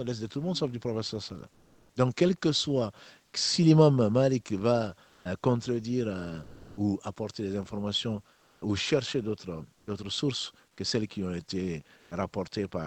on laisse de tout le monde, sauf du professeur. وسلم. donc, quel que soit, si l'imam Malik va euh, contredire euh, ou apporter des informations ou chercher d'autres sources que celles qui ont été rapportées